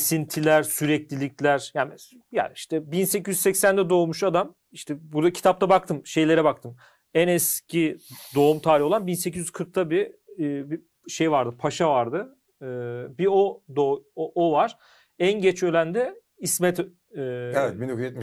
kesintiler, süreklilikler. Yani, yani işte 1880'de doğmuş adam işte burada kitapta baktım şeylere baktım. En eski doğum tarihi olan 1840'ta bir, e, bir şey vardı, paşa vardı. E, bir o, do, o o var. En geç ölen de İsmet ee, evet 1970'te